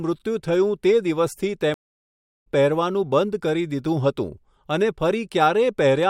મૃત્યુ થયું તે દિવસથી તેમણે પહેરવાનું બંધ કરી દીધું હતું અને ફરી ક્યારેય પહેર્યા